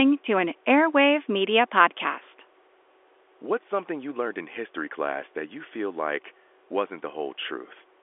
to an Airwave Media Podcast. What's something you learned in history class that you feel like wasn't the whole truth?